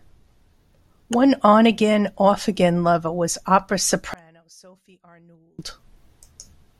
One on-again-off-again lover was opera soprano Sophie Arnould.